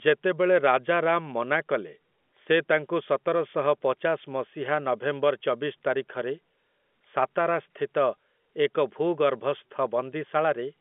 ଯେତେବେଳେ ରାଜାରାମ୍ ମନା କଲେ, ସେ ତାଙ୍କୁ ସତରଶହ ପଚାଶ ମସିହା ନଭେମ୍ବର ଚବିଶ ତାରିଖରେ ସାତାରାସ୍ଥିତ ଏକ ଭୂଗର୍ଭସ୍ଥ ବନ୍ଦୀଶାଳାରେ